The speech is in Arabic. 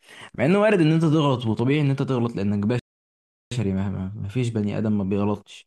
مع انه وارد ان انت تغلط وطبيعي ان انت تغلط لانك بشري مهما ما فيش بني ادم ما بيغلطش